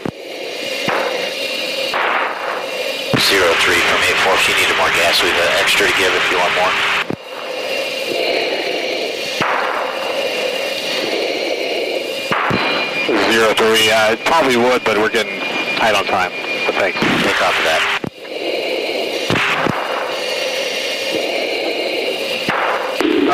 from 84 if you needed more gas. We have extra to give if you want more. Zero three, uh, it probably would, but we're getting tight on time. But thanks. Take off of that.